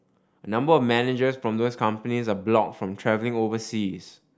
a number of managers from those companies are blocked from travelling overseas